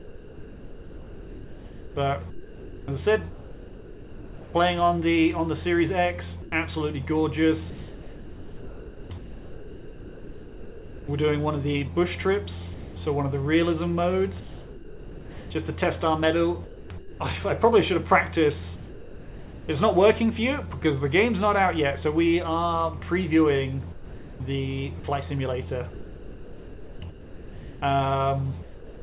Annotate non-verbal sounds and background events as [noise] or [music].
But as I said, playing on the on the Series X, absolutely gorgeous. We're doing one of the bush trips, so one of the realism modes, just to test our mettle. [laughs] I, I probably should have practiced. It's not working for you because the game's not out yet, so we are previewing the flight simulator. Um,